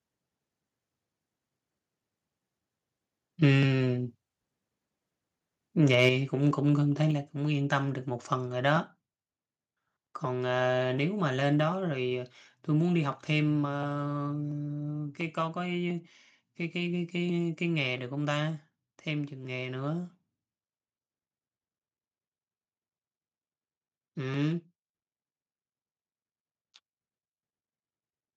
ừ vậy cũng cũng cũng thấy là cũng yên tâm được một phần rồi đó còn ờ, nếu mà lên đó rồi tôi muốn đi học thêm ờ, cái có cái cái cái cái cái cái nghề được không ta thêm chừng nghề nữa ừ